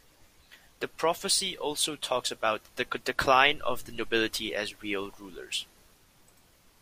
The prophecy also talks about the decline of the nobility as real rulers.